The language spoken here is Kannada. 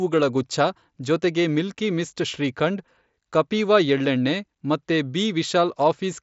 ಹೂವುಗಳ ಗುಚ್ಛ, ಜೊತೆಗೆ ಮಿಲ್ಕಿ ಮಿಸ್ಟ್ ಶ್ರೀಖಂಡ್, ಕಪೀವಾ ಎಳ್ಳೆಣ್ಣೆ, ಮತ್ತೆ ಬಿ ವಿಶಾಲ್ ಆಫೀ಼ಸ್